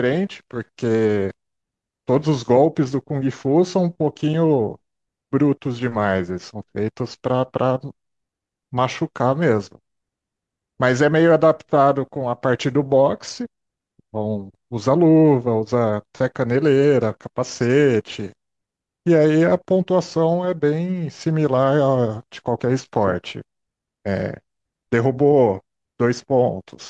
diferente, porque todos os golpes do Kung Fu são um pouquinho brutos demais. Eles são feitos para machucar mesmo. Mas é meio adaptado com a parte do boxe. Vão, usar luva, usar até caneleira, capacete. E aí a pontuação é bem similar a de qualquer esporte. É, derrubou, dois pontos.